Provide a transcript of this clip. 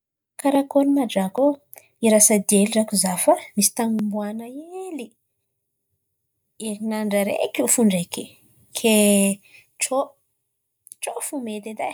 Karakôry mà drako ô, hirasa dia hely drako izaho fa misy tan̈y omboan̈a hely. Herinandra araiky eo fo ndraiky, kay tsao tsao fo mety edy